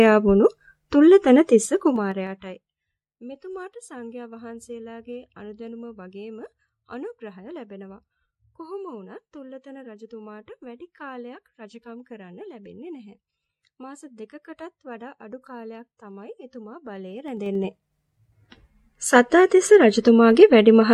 වුණු තුල්ලතන තිස්ස කුමාරයාටයි. මෙතුමාට සංඝයා වහන්සේලාගේ අනුදැනුම වගේම අනුග්‍රහය ලැබෙනවා. කොහොම වුණත් තුල්ලතන රජතුමාට වැඩි කාලයක් රජකම් කරන්න ලැබෙන්නේ නැහැ. මාස දෙකකටත් වඩා අඩු කාලයක් තමයි එතුමා බලයේ රැඳෙන්නේ. සද්ධාතිස්ස රජතුමාගේ වැඩිමහල්